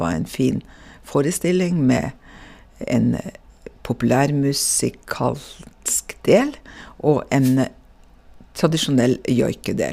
var en fin forestilling med en populærmusikalsk del, og en tradisjonell joikedel.